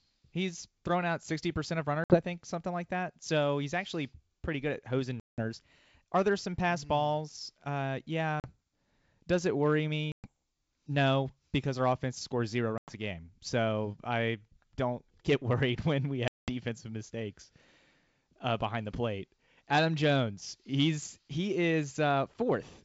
He's thrown out 60% of runners, think, something like that. So he's actually pretty good at hosing runners. Are there some pass mm-hmm. balls? Uh, yeah. Does it worry me? No, because our offense scores zero runs a game. So I don't get worried when we have defensive mistakes uh, behind the plate. Adam Jones. He's he is uh, fourth